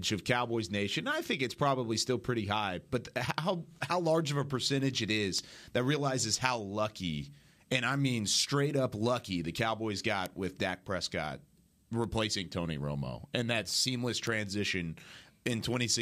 of Cowboys Nation, I think it's probably still pretty high, but how how large of a percentage it is that realizes how lucky, and I mean straight up lucky, the Cowboys got with Dak Prescott replacing Tony Romo and that seamless transition in 2016